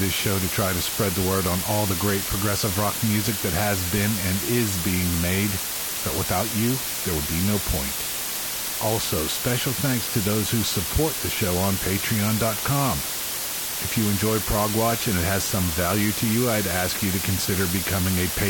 this show to try to spread the word on all the great progressive rock music that has been and is being made, but without you, there would be no point. Also, special thanks to those who support the show on patreon.com. If you enjoy Prog Watch and it has some value to you, I'd ask you to consider becoming a